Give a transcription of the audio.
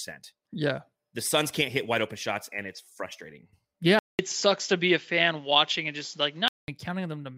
Yeah. The Suns can't hit wide open shots, and it's frustrating. Yeah, it sucks to be a fan watching and just like not even counting them to